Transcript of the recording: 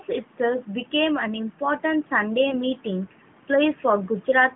itself became an important Sunday meeting-place for Gujarati